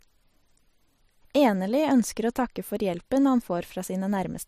Enerly ønsker å takke for hjelpen han får fra sine nærmeste.